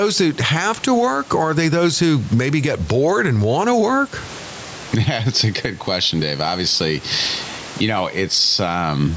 who have to work? Or are they those who maybe get bored and want to work? Yeah, that's a good question, Dave. Obviously, you know it's um,